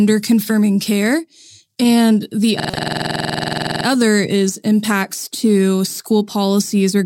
confirming care, and the other is impacts to school policies